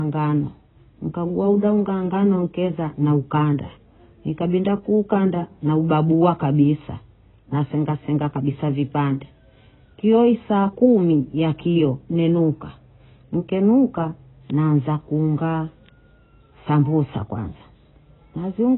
ungangano. Unkaguwa ungangano ungeza na ukanda. Nikabinda kukanda naubabua kabisa, nasenga senga kabisa vipande. Kiyo isaa kumi ya kiyo nenuka. Nkenuka, naanza kunga sambosa kwanza. Naziunga